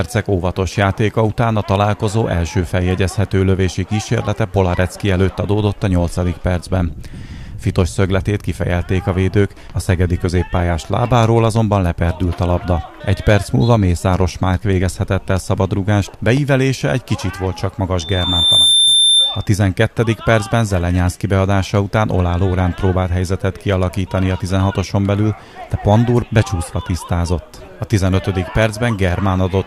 percek óvatos játéka után a találkozó első feljegyezhető lövési kísérlete Polarecki előtt adódott a nyolcadik percben. Fitos szögletét kifejelték a védők, a szegedi középpályás lábáról azonban leperdült a labda. Egy perc múlva Mészáros Márk végezhetett el szabadrugást, beívelése egy kicsit volt csak magas Germán Tamásnak. A 12. percben Zelenyánszki beadása után Olá Lórán próbált helyzetet kialakítani a 16-oson belül, de Pandur becsúszva tisztázott. A 15. percben Germán adott